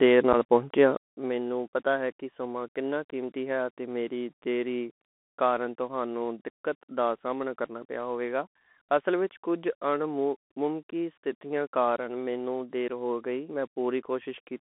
وچ۔ مینوں پتہ ہے کہ سماں کِنّا قیمتی ہے۔ تے میری دیری کارن توہانوں سامنا کرنا پیا ہووے گا۔ اصل وچ کجھ ناممکن حالات کارن مینوں دیر ہو گئی۔ میں پوری کوشش کیتی